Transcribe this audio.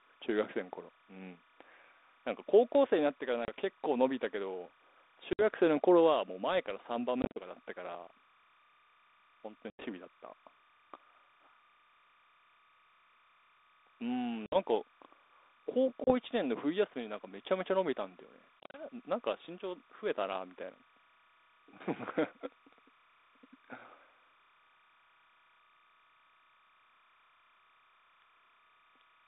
中学生の頃。うん。なんか高校生になってからなか結構伸びたけど、中学生の頃はもう前から3番目とかだったから、本当にチビだった。うーん、なんか高校1年の冬休みになんかめちゃめちゃ伸びたんだよね。あれなんか身長増えたな、みたいな。